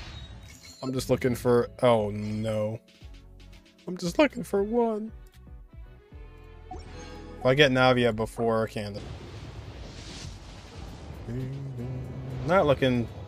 I'm just looking for... Oh, no. I'm just looking for one. If I get Navia before Candace. Not looking